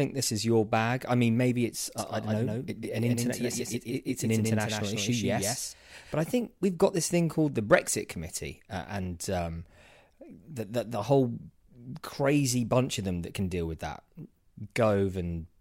think this is your bag. I mean, maybe it's I don't know an internet. Yes, it, it, it's an international issue. Yes, but I think we've got this thing called the Brexit Committee, uh, and um, the, the, the whole crazy bunch of them that can deal with that. Gove and